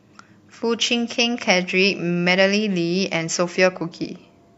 Foo Chee Keng Cedric Madeleine Lee and Sophia Cooke